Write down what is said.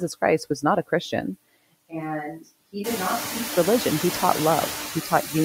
Christ was not a Christian and he did not teach religion. He taught love, he taught